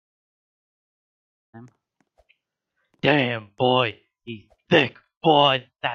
him. Damn, boy. He's thick, boy.